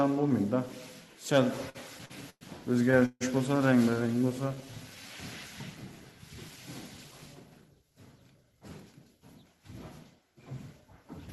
ham bo'lmaydi-da. Sal o'zgarish bo'lsa, ranglarang bo'lsa.